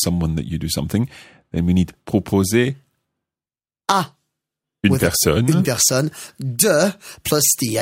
someone that you do something, then we need proposer à ah. une personne. Une personne de plus the